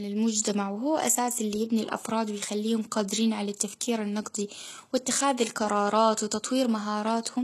للمجتمع وهو أساس اللي يبني الأفراد ويخليهم قادرين على تفكير النقدي، وإتخاذ القرارات وتطوير مهاراتهم